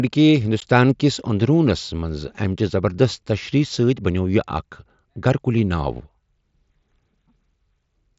برانڈٕكہِ ہندوستان كِس اندروُنس منزامِچہِ زبردست تشریح سۭتۍ بنیوو یہِ اكھ گھركٗلی ناو ۔